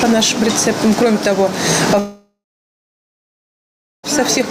по нашим рецептам. Кроме того, в со всех